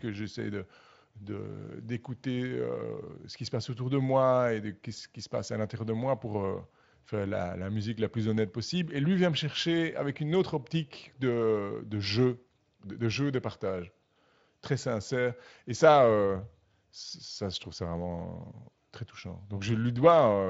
j'essaie de d'écouter euh, ce qui se passe autour de moi et de ce qui se passe à l'intérieur de moi pour euh, faire la, musique la plus honnête possible. Et lui vient me chercher avec une autre optique de, de jeu, de, jeu de partage, très sincère. Et ça, euh, ça, je trouve ça vraiment très touchant. Donc je lui dois,